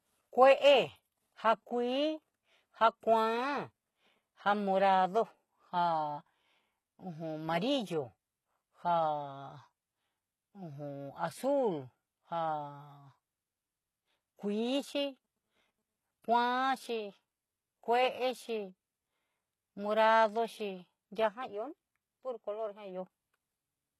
Kuee, ja kuii, ja kuan, ja morado, ja uj marillo, ja uj azul, ja kuixhi, kuanxi, kuexi, moradoxi nrajan ihó poro color jan ihó.